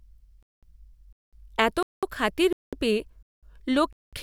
এত খাতির পেয়ে লক্ষ্মীর